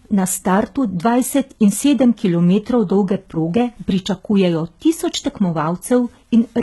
na startu dvajset in sedem kilometrov dolge proge pričakujejo tisoč tekmovalcev in